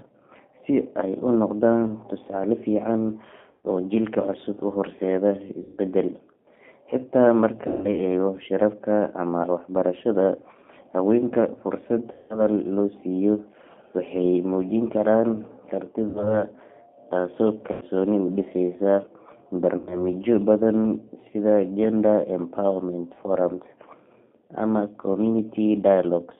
si ay u noqdaan tusaale fiican oo jiilka cusub u horseeda isbeddel. Xitaa marka eego shirarka ama waxbarashada, haweenka fursad hadal loo siiyo waxay muujin karaan kartidooda, taasoo kalsooni u dhisaysa. Barnaamijyo badan sida gender empowerment forums ama community dialogues